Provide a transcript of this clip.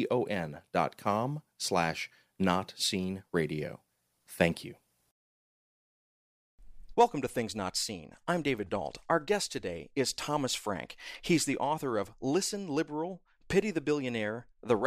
dot com slash notseenradio. Thank you. Welcome to Things Not Seen. I'm David Dault. Our guest today is Thomas Frank. He's the author of Listen Liberal – Pity the Billionaire, The